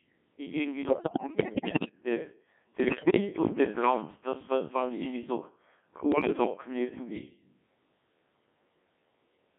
die ich irgendwie noch cool finde. Der, der Schmidt und der Brandt. Das fa- fand ich irgendwie so coole Socken irgendwie.